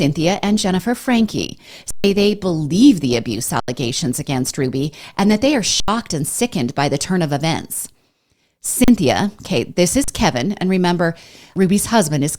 Cynthia and Jennifer Franke, say they believe the abuse allegations against Ruby and that they are shocked and sickened by the turn of events. Cynthia, okay, this is Kevin, and remember, Ruby's husband is